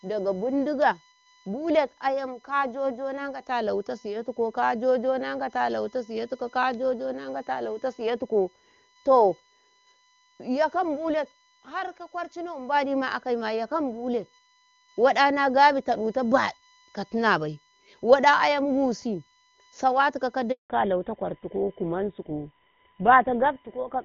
daga bindiga bulet ayam ka joujo na Ngata a leuta siyatuko ka jojo na Ngata aleuta siyatuko to 'yakan bulet harka kwarcinomaba mbadi ma akaiy ma yakan bullet waɗa na gabi taɗuta baɗu katunabai, waɗa ayam busii sawatuka kadaisika a lautikau kwartuku kumamsuko bata gabtuku